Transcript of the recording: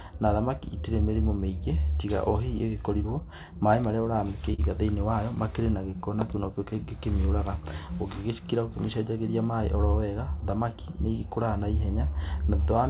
Na thamaki itirĩ mĩrimũ mĩingĩ tiga o hihi ĩgĩkorirũo maaĩ marĩa ũragĩkĩmĩiga thĩinĩ wayo makĩrĩ na gĩko. Na kĩu nokĩo kĩngĩ kĩmĩũraga, ũngĩgĩkira ũkĩmĩcenjagĩria maaĩ o rowega thamaki nĩ igĩkũraga na ihenya, na thutha wa